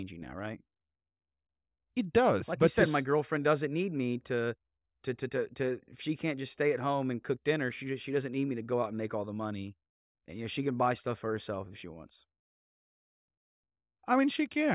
now, right? It does. Like but you said, this... my girlfriend doesn't need me to to to to, to she can't just stay at home and cook dinner. She just she doesn't need me to go out and make all the money. And, you know, she can buy stuff for herself if she wants. I mean, she can,